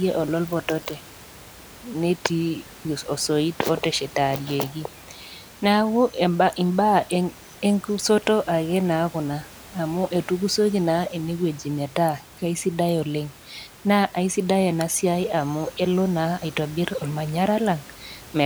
ololpotote, netii osoit oteshetarieki, neaku imbaa enkusoto akee naa Kuna amu ketukusoki naa ene wueji metaa sidai oleng', naa aisidai ena siai amu kelo naa aitobir olmanyara lang'